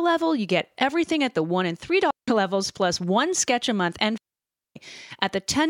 level, you get everything at the $1 and $3 levels, plus one sketch a month. And at the